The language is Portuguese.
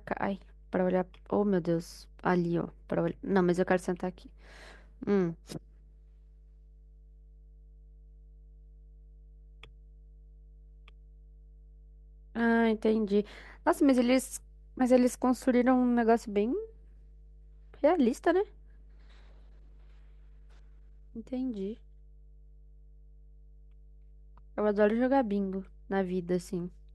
cá. Ai, para olhar. Oh, meu Deus. Ali, ó, para olhar. Não, mas eu quero sentar aqui. Hum. Ah, entendi. Nossa, mas eles mas eles construíram um negócio bem realista, né? Entendi. Eu adoro jogar bingo na vida assim.